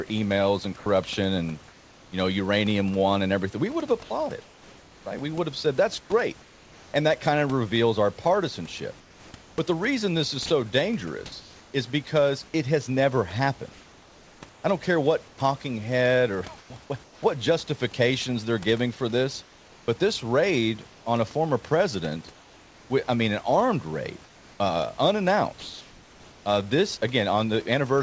emails and corruption and, you know, Uranium One and everything. We would have applauded, right? We would have said, that's great. And that kind of reveals our partisanship. But the reason this is so dangerous is because it has never happened. I don't care what talking head or what, justifications they're giving for this, but this raid on a former president, I mean, an armed raid, uh, unannounced. Uh, this again on the anniversary